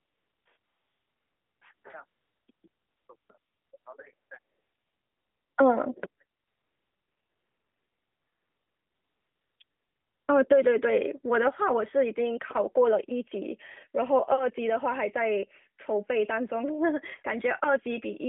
嗯，哦，对对对，我的话我是已经考过了一级，然后二级的话还在筹备当中，感觉二级比一